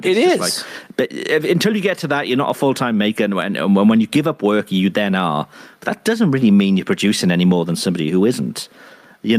It's Like, but if, until you get to that, you're not a full time maker, and when, and when you give up work, you then are. But that doesn't really mean you're producing any more than somebody who isn't. You